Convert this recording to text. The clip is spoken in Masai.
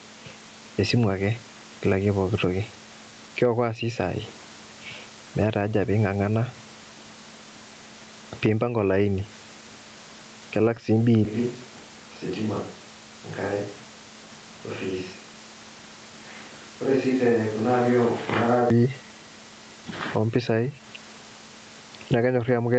esimu ake ilakie pooki toki, kiokoa si sai, meeta haja peingangana peimbanga olaini, kelak si imbill ositima enkare, ofis ore si kuna api ompisai na kenyori amu